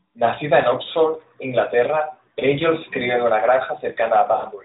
Nacida en Oxford, Inglaterra, Angel se crio en una granja cercana a Banbury.